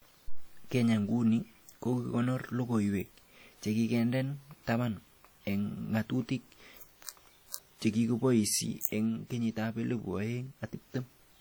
Kenya nguni kokakokonor logoiwek chekikindena taban eng ngatutik, chekiboisi eng 2020